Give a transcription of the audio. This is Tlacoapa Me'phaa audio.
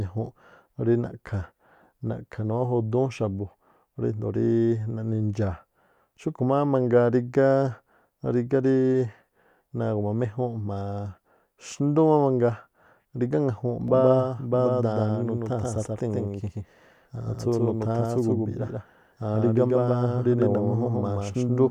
ñajunꞌ rí na̱ꞌkha̱ nawájudúún xa̱bu̱ rído̱o ríi naꞌni ndxaa̱. Xúꞌkhu̱ má mangaa rígá rí nagu̱ma méjúúnꞌ jma̱a xndú má mangaa. Rígá ŋajuunꞌ mbá daan rí nutháa̱ sartén ikhii̱n tsú nutháán tsú gu̱bi̱ rá, aann- rígá rí nagu̱ma méjúúnꞌ jma̱a xndú.